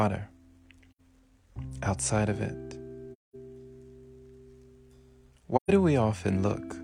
water outside of it, why do we often look